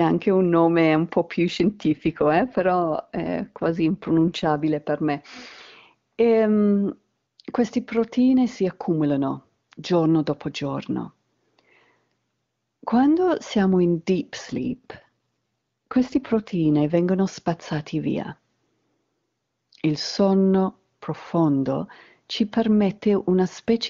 anche un nome un po' più scientifico, eh? però è quasi impronunciabile per me. E, ehm, queste proteine si accumulano giorno dopo giorno. Quando siamo in deep sleep, queste proteine vengono spazzate via. Il sonno profondo ci permette una specie